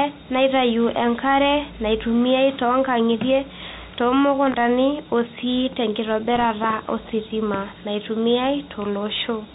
naitayu enkare naitumiyai too inkang'itie, too mukuntani oo sii te nkitibirata ositima naitumiyai to loshoo.